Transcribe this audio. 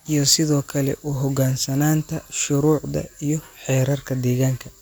iyo sidoo kale u hoggaansanaanta shuruucda iyo xeerarka deegaanka.